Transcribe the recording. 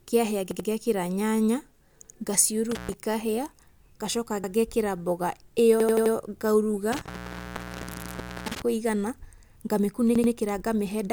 kĩahia ngekĩra nyanya ngaciuruga ikahia ngacoka ngekĩra mboga ĩyo ngauruga, kũigana, ngamĩkunĩkĩra ngamĩhe ta